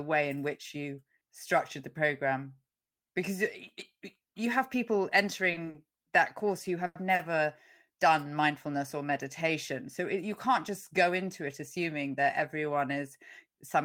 way in which you structured the program? Because you have people entering that course who have never done mindfulness or meditation. So it, you can't just go into it assuming that everyone is some